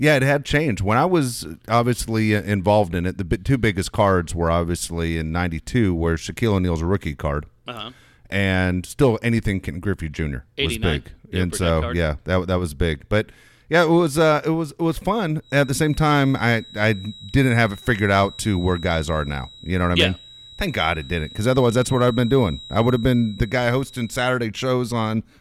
yeah, it had changed. When I was obviously involved in it, the two biggest cards were obviously in 92, where Shaquille O'Neal's rookie card. Uh-huh and still anything Ken Griffey Jr. was big, yeah, and so card. yeah, that that was big. But yeah, it was uh, it was it was fun. At the same time, I I didn't have it figured out to where guys are now. You know what I yeah. mean? Thank God it didn't, because otherwise that's what I've been doing. I would have been the guy hosting Saturday shows on